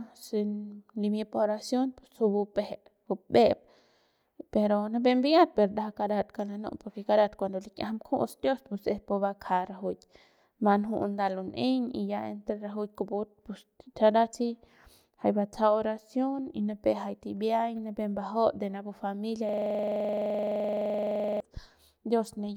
se limip oracion pus juy bupeje juy mbe'ep pero nipep mbi'iat per ndajap karat kauk lanu'ut porque karat cuando lik'iajam kjuts dios pues es pu bakja rajuik mat nju'u nda lun'eiñ y ya entre rajuik kupu pus karat si jay batsajau oracion nipep jay tibiañ nipep mbajaut de napu familia dios ne